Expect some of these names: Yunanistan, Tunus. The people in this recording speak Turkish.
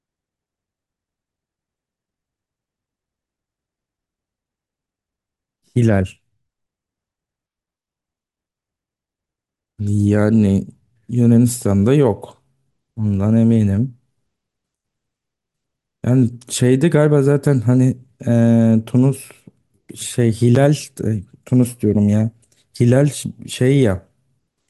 Hilal. Yani Yunanistan'da yok. Ondan eminim. Yani şeydi galiba zaten hani e, Tunus şey Hilal e, Tunus diyorum ya. Hilal ş- şey ya